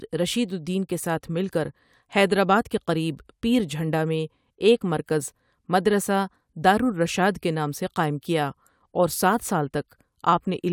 پیررشیدالدینؒ کےساتھ مل کرحیدرآباد کے قریب پیرجھنڈا میں ایک مرکز مدرسہ دارالرشاد کےنام سےقائم کیااور سات سال تک آپؒ نے